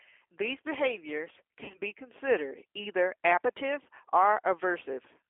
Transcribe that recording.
These behaviors can be considered either appetitive or aversive.